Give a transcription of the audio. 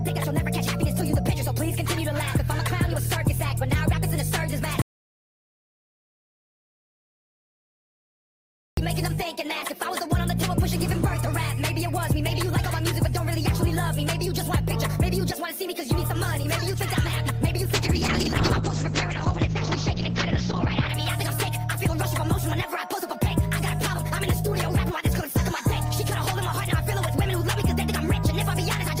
cause you need some money. Maybe you think I'm happy. Maybe you think your reality like my